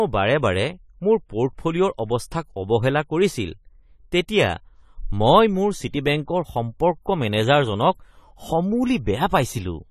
বাৰে বাৰে মোৰ পৰ্টফোলিঅ’ৰ অৱস্থাক অৱহেলা কৰিছিল তেতিয়া মই মোৰ চিটিবেংকৰ সম্পৰ্ক মেনেজাৰজনক সমূলি বেয়া পাইছিলোঁ।